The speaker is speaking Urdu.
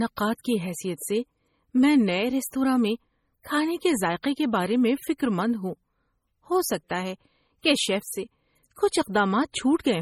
نقاد کی حیثیت سے، میں نئے ریستوراں میں کھانے کے ذائقے کے بارے میں فکر مند ہوں۔ ہو سکتا ہے کہ شیف سے کچھ اقدامات چھوٹ گئے